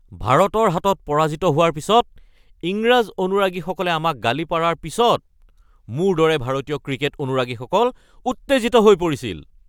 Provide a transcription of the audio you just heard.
ভাৰতৰ হাতত পৰাজিত হোৱাৰ পিছত ইংৰাজ অনুৰাগীসকলে আমাক গালি পাৰাৰ পিছত মোৰ দৰে ভাৰতীয় ক্ৰিকেট অনুৰাগীসকল উত্তেজিত হৈ পৰিছিল।